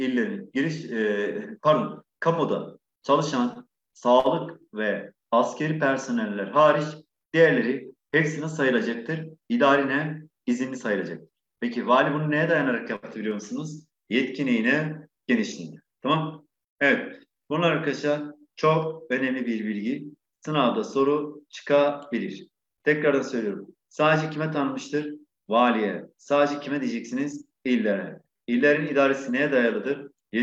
illerin giriş e, pardon kamuda çalışan sağlık ve askeri personeller hariç diğerleri hepsine sayılacaktır. İdari ne? izinli sayılacak. Peki vali bunu neye dayanarak yaptı biliyor musunuz? Yetkinliğine genişliğine. Tamam? Evet. Bunlar arkadaşlar çok önemli bir bilgi. Sınavda soru çıkabilir. Tekrardan söylüyorum. Sadece kime tanınmıştır? Valiye. Sadece kime diyeceksiniz? İllere. İllerin idaresi neye dayalıdır?